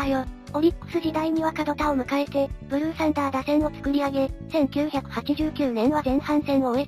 よ。オリックス時代には門田を迎えて、ブルーサンダー打線を作り上げ、1989年は前半戦を終え